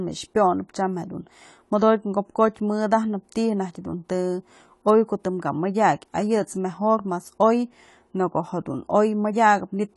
je pyonëp tyam jedun jodotyë kopkotyë mëdajnëp ti'i najtyë dun të oy ko'o tëm kë mëdyakë a yët's mas oy në ko'o jedun oy mëdyakëp manytë